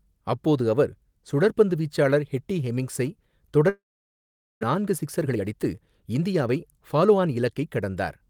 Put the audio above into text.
அப்போது அவர் சுழற்பந்து வீச்சாளர் எட்டி ஹெமிங்ஸை நான்கு சிக்ஸர்களை அடித்து இந்தியாவை ஃபாலோ ஆன் இலக்கைக் கடந்தார்.